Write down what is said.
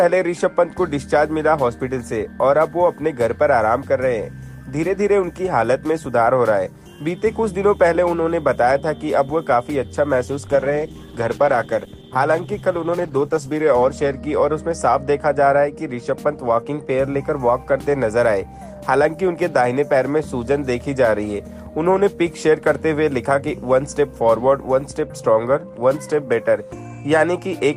पहले ऋषभ पंत को डिस्चार्ज मिला हॉस्पिटल से और अब वो अपने घर पर आराम कर रहे हैं धीरे धीरे उनकी हालत में सुधार हो रहा है बीते कुछ दिनों पहले उन्होंने बताया था कि अब वो काफी अच्छा महसूस कर रहे हैं घर पर आकर हालांकि कल उन्होंने दो तस्वीरें और शेयर की और उसमें साफ देखा जा रहा है कि ऋषभ पंत वॉकिंग पेयर लेकर वॉक करते नजर आए हालांकि उनके दाहिने पैर में सूजन देखी जा रही है उन्होंने पिक शेयर करते हुए लिखा कि one step forward one step stronger one step better यानी कि एक